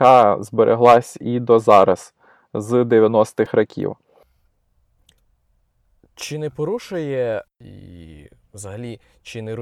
яка збереглась і до зараз з 90-х років. Чи не порушує і взагалі чи не